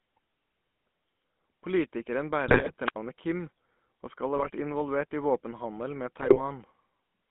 Politikeren bærer etternavnet Kim, og skal ha vært involvert i våpenhandel med Taiwan.